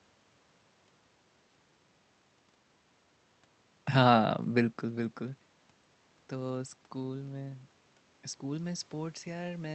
हाँ बिल्कुल बिल्कुल तो स्कूल में स्कूल में स्पोर्ट्स यार